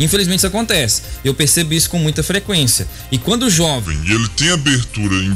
Infelizmente isso acontece. Eu percebo isso com muita frequência. E quando o jovem ele tem abertura em